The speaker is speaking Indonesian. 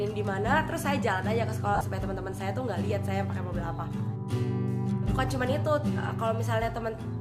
di mana terus saya jalan aja ke sekolah supaya teman-teman saya tuh nggak lihat saya pakai mobil apa bukan cuma itu eh, kalau misalnya teman